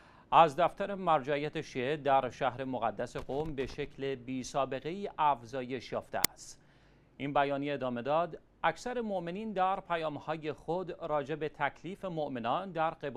از دفتر مرجعیت شیعه در شهر مقدس قوم به شکل بی ای افزایش یافته است این بیانیه ادامه داد اکثر مؤمنین در پیامهای خود راجع به تکلیف مؤمنان در قبال